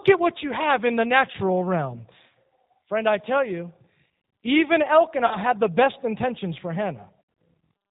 at what you have in the natural realm. Friend, I tell you, even Elkanah had the best intentions for Hannah